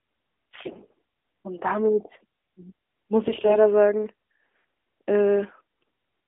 Und damit muss ich leider sagen, äh,